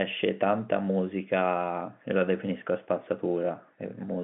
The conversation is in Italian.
esce tanta musica, io la definisco a spazzatura, eh,